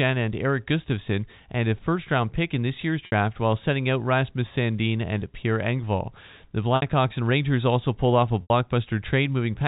and Erik Gustafsson, and a first round pick in this year's draft while setting out Rasmus Sandin and Pierre Engvall. The Blackhawks and Rangers also pulled off a blockbuster trade, moving